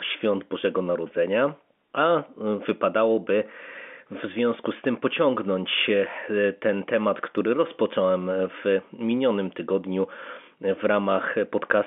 świąt Bożego Narodzenia, a e, wypadałoby w związku z tym pociągnąć e, ten temat, który rozpocząłem w minionym tygodniu w ramach podcastu